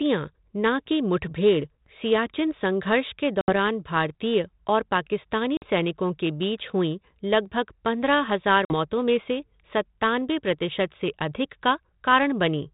ना कि मुठभेड़, सियाचिन संघर्ष के दौरान भारतीय और पाकिस्तानी सैनिकों के बीच हुईं, लगभग पंद्रह हज़ार मौतों में से सत्तानबे प्रतिशत से अधिक का कारण बनीं।